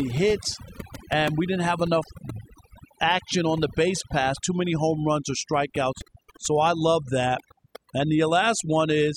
hits, and we didn't have enough action on the base pass, too many home runs or strikeouts. So I love that. And the last one is